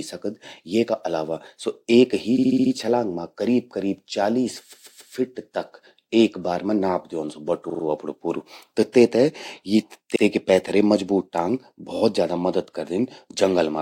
सकद। येका अलावा स्वो एक ही छलांग मां चालीस फीट तक एक बार मां नाप द्योंद स्वो बटु अपणू पूरू। त तेते यी पैथरे मजबूत टांग भौत ज्यादा मदद करदिन जंगल मां